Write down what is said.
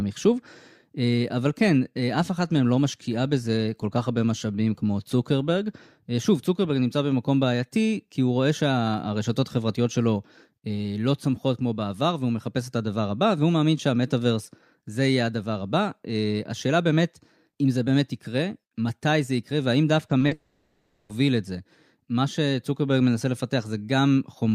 המחשוב. אה, אבל כן, אה, אף אחת מהן לא משקיעה בזה כל כך הרבה משאבים כמו צוקרברג. אה, שוב, צוקרברג נמצא במקום בעייתי, כי הוא רואה שהרשתות החברתיות שלו לא צומחות כמו בעבר, והוא מחפש את הדבר הבא, והוא מאמין שהמטאוורס זה יהיה הדבר הבא. השאלה באמת, אם זה באמת יקרה, מתי זה יקרה, והאם דווקא מטא שתוביל את זה. מה שצוקרברג מנסה לפתח זה גם חומרה